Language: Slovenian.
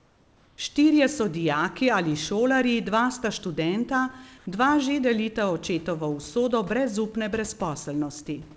Štirje so dijaki ali šolarji, dva sta študenta, dva že delita očetovo usodo brezupne brezposelnosti.